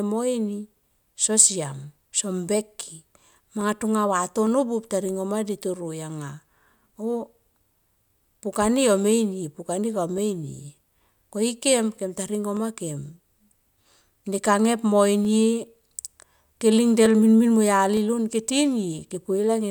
mo inie so siam tson bek ke manga tonga vatono buop ta ringo madi toroi anga oh pukani ome inie pukani okam inie ko ikem kem ta ringoma kem nekangep mo inie ke ling del min min mo yali lon ke tinie poileng